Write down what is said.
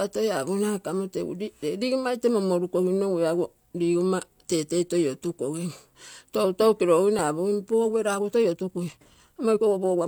toi aguina ikamoo tegu ligonma ite monmorugoginogu ia ogo ligoma tetei toi otugokim toutou kilogokino, apokimpugue lagu toi otugui. Omo eiko pugu